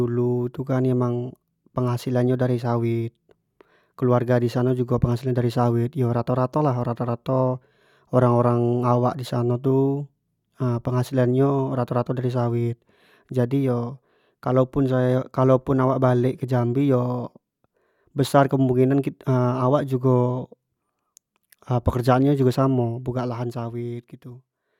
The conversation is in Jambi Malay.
dulu itu kan, memang penghasilan nyo dari sawit, keluargo disano jugo penghasilan nyo dari sawit, yo rato-rato lah rato-rato orang-orang awak di sano tu penghasilan nyo rato-rato dari sawit jadi yo kalau pun sayo kalau pun sayo balek ke jambi yo besar kemungkinan, awak jugo pekerjaan nyo jugo samo bukak lahan sawit gitu.